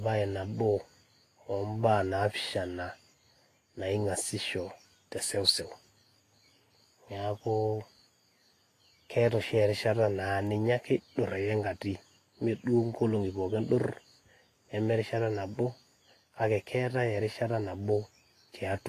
embaye nabo oombaa naapishana naing'asisho teseuseu. Neakuu keeta oshi erishata naa ninye ake eidurr oingati meeduo nkolong'i pooki eidurr neme erishata nabo kake keetai erishata nabo tatua